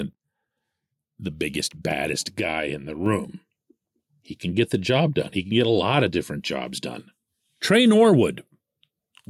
the biggest, baddest guy in the room. He can get the job done. He can get a lot of different jobs done. Tre Norwood